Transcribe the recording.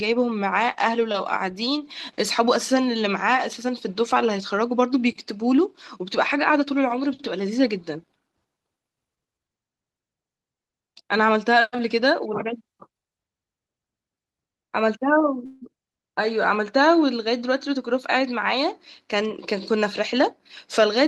جايبهم معاه أهله لو قاعدين أصحابه أساسا اللي معاه أساسا في الدفعة اللي هيتخرجوا برضو بيكتبوا له وبتبقى حاجة قاعدة طول العمر بتبقى لذيذة جدا أنا عملتها قبل كده وعملتها ايوه عملتها ولغايه دلوقتي الاوتوجراف قاعد معايا كان كان كنا في رحله فلغايه